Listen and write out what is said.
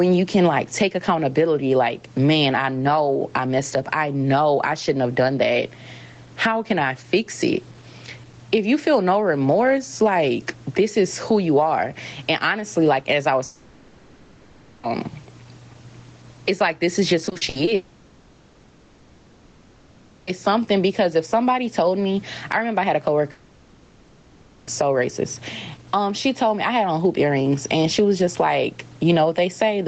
when you can like take accountability like man i know i messed up i know i shouldn't have done that how can i fix it if you feel no remorse like this is who you are. And honestly, like as I was um, it's like this is just who she it's something because if somebody told me, I remember I had a coworker, so racist. Um, she told me I had on hoop earrings, and she was just like, you know, what they say the